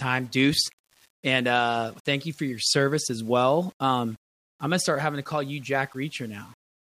time, Deuce. And uh, thank you for your service as well. Um, I'm going to start having to call you Jack Reacher now.